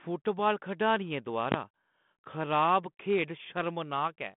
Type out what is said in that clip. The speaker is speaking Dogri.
फुटबाल खढारियें द्वारा खराब खेढ शर्मनाक ऐ।